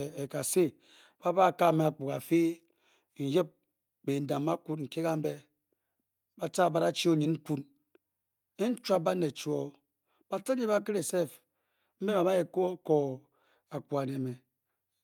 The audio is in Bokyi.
kase babe kem me aphorka afe nyop ben down bakud nke manbe ba tar bade cho oyen npun nne